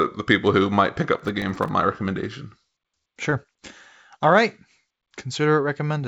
the people who might pick up the game from my recommendation. Sure. All right. Consider it recommended.